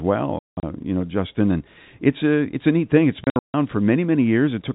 well, uh, you know, Justin. And it's a it's a neat thing. It's been around for many many years. It took